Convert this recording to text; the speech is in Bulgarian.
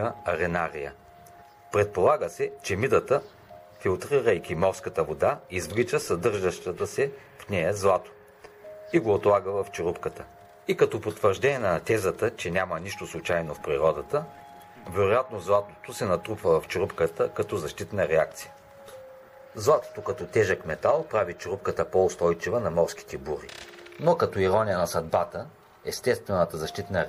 аренария – Предполага се, че мидата, филтрирайки морската вода, извлича съдържащата се в нея злато и го отлага в черупката. И като потвърждение на тезата, че няма нищо случайно в природата, вероятно златото се натрупва в черупката като защитна реакция. Златото като тежък метал прави черупката по-устойчива на морските бури. Но като ирония на съдбата, естествената защитна